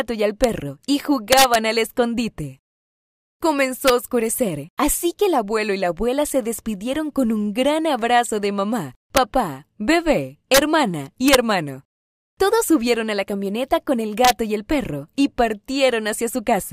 y al perro y jugaban al escondite. Comenzó a oscurecer, así que el abuelo y la abuela se despidieron con un gran abrazo de mamá, papá, bebé, hermana y hermano. Todos subieron a la camioneta con el gato y el perro y partieron hacia su casa.